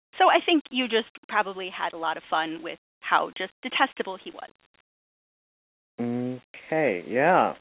So I think you just probably had a lot of fun with how just detestable he was. Okay, yeah,